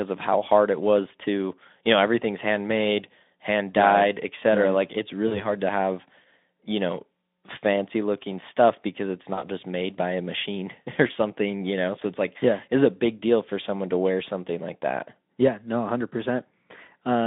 of how hard it was to, you know, everything's handmade, hand dyed, right. etc. Right. Like it's really hard to have, you know, fancy looking stuff because it's not just made by a machine or something, you know. So it's like yeah. it's a big deal for someone to wear something like that. Yeah, no, 100%. Um